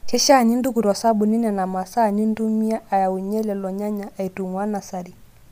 Keishaa nintuku to sabuni Nena maasaa nintumia ayaunye lelo nyanya aitung'uaa nasari.